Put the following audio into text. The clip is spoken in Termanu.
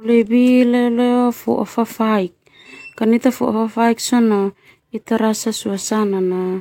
Foa fafaik ita rasa